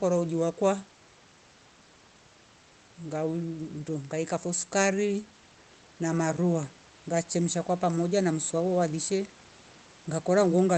koro uji wakwa nga uuum mndo ngaika fo skari na marua ngashemcha na msauwa wa lishe ngakora ngo